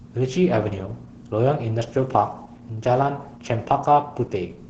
Lichi Avenue Loyang Industrial Park and Jalan Chempaka Puteh